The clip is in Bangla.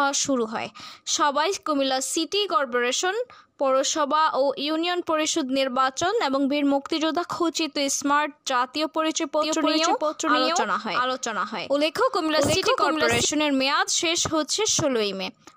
শুরু হয় সবাই কুমিল্লা সিটি কর্পোরেশন পৌরসভা ও ইউনিয়ন পরিষদ নির্বাচন এবং বীর মুক্তিযোদ্ধা খচিত স্মার্ট জাতীয় পরিচয়পত্র নিয়েও আলোচনা হয় উল্লেখ্য কুমিল্লা সিটি কর্পোরেশনের মেয়াদ শেষ হচ্ছে ষোলোই মে